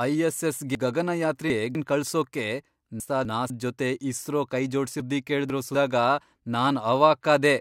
ಐ.ಎಸ್.ಎಸ್.ಗೆ ಗಗನಯಾತ್ರಿನ್ ಕಳ್ಸೋಕೆ ನಾಸಾದ್ ಜೊತೆ ಇಸ್ರೋ ಕೈ ಜೋಡ್ಸಿರೋ ಸುದ್ದಿ ಕೇಳ್ದಾಗ ನಾನ್ ಅವಾಕ್ಕಾದೆ.